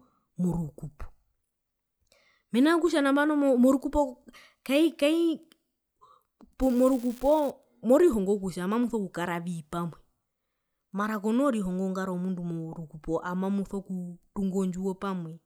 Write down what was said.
morukupo mena rokutja nambano morukupo kai kai morukupoo morihongo kutja mamuso kukaravii pamwe mara komoorihongongaro yomundu morukupo amamuso kutunga ondjiwo pamwe.